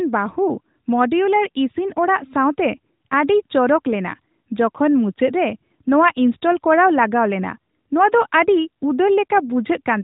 ᱵᱟᱦᱩ ᱢᱚᱰᱩᱞᱟᱨ ᱤᱥᱤᱱ ᱚᱲᱟᱜ ᱥᱟᱶᱛᱮ ᱟᱹᱰᱤᱭ ᱪᱚᱨᱚᱠ ᱞᱮᱱᱟ ᱡᱚᱠᱷᱚᱱ ᱢᱩᱪᱟᱹᱫ ᱨᱮ ᱱᱚᱣᱟ ᱤᱱᱥᱴᱚᱞ ᱠᱚᱨᱟᱣ ᱞᱟᱜᱟᱣ ᱞᱮᱱᱟ ᱾ ᱱᱚᱣᱟ ᱫᱚ ᱟᱰᱤ ᱩᱫᱟᱹᱨ ᱞᱮᱠᱟ ᱵᱩᱡᱷᱟᱹᱜ ᱠᱟᱱ